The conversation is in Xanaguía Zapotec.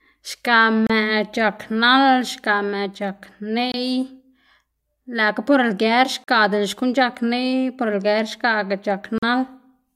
Xgaꞌ mëꞌ c̲h̲ak nal, xgaꞌ mëꞌ c̲h̲ak neꞌy lëꞌkga por lger xgaꞌ dela xkuꞌn c̲h̲ak neꞌy por lger xgaꞌga c̲h̲ak nal.